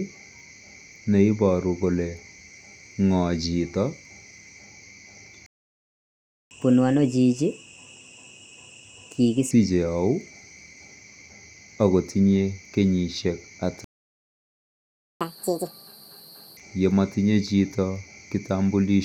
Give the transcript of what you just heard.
neiboru kole ng'o chito bunu ano chichi kikisiche au ako tinyei kenyishek ata chichi yematinye chito kitambulisho